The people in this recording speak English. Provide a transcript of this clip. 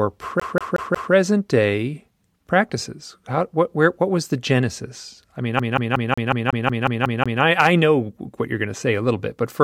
present day practices. How, what, where, what was the genesis? I mean, I, I know what you're going to say a little bit, but for